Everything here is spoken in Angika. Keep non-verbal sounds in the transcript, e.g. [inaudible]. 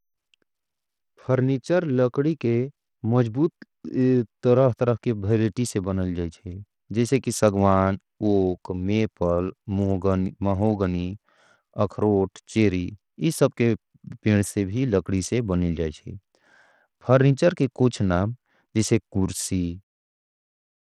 फर्णीचर लकड़ी के मजबूत [hesitation] तरह तरह के बहरेटी से बनिल जाएँचे। जैसे कि सग्वान, ओक, मेपल, [hesitation] महोगनी, अखरोट, चेरी इस सब के पेंड से भी लकड़ी से बनिल जाएँचे। फर्णीचर के कुछ नाम, जैसे कुरसी, मेज,